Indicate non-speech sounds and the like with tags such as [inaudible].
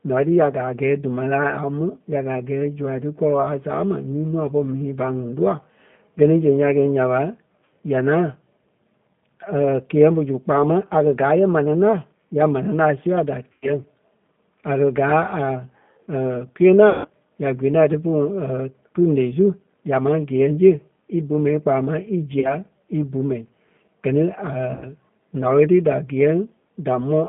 ǹao ti ya gaa a gɛɛ dùma laa a mɔ́, ya gaa a gɛɛ zua ti kɔlɔ a sàa ma nyii nuu a pɔri mii vá ŋuŋ tua. Gɛ ni zɛŋ ya gɛi nya ɓa ya ŋaŋ [hesitation] kiyɛŋ pú zu kpaa máŋ a kɛ̀ gáa yɛ manaa láa, ya manaa láa sia da kíyɛŋ. A kɛ̀ gaa a [hesitation] kwiyeŋ láa. Ya kwiyeŋ laa ti pú [hesitation] pu ǹeɣii su ya máŋ kiyɛŋ zi í bú mɛi kpaa máŋ ízia í bu mɛi. Gɛ ni [hesitation] ǹao ti da kíyɛŋ da mɔ́